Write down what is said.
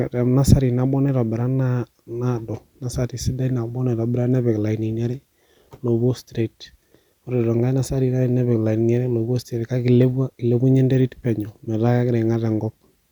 tenasai nabo naitobira nursery naado lopuo straight kore eniko nasari nepiki ilainini loopuo straight kake ilepunye enterit penyo metaa kegira aingat enkop.